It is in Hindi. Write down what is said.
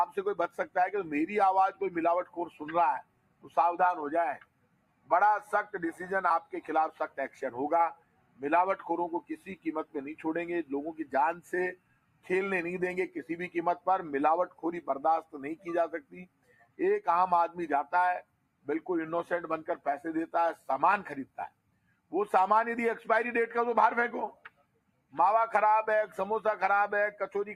पाप से कोई बच सकता है कि मेरी आवाज़ कोई मिलावटखोर सुन रहा है तो सावधान हो जाए बड़ा सख्त डिसीजन आपके खिलाफ सख्त एक्शन होगा मिलावटखोरों को किसी कीमत पे नहीं छोड़ेंगे लोगों की जान से खेलने नहीं देंगे किसी भी कीमत पर मिलावटखोरी बर्दाश्त नहीं की जा सकती एक आम आदमी जाता है बिल्कुल इनोसेंट बनकर पैसे देता है सामान खरीदता है वो सामान यदि एक्सपायरी डेट का तो बाहर फेंको मावा खराब है समोसा खराब है कचोरी